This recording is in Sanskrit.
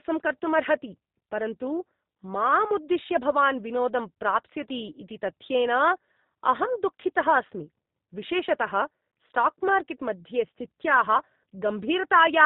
कर्तुमर्हति, परन्तु माम् उद्दिश्य भवान् विनोदं प्राप्स्यति इति तथ्येन अहं दुःखितः अस्मि, विशेषतः स्टाक् मार्केट् मध्ये स्थित्याः गम्भीरतायाः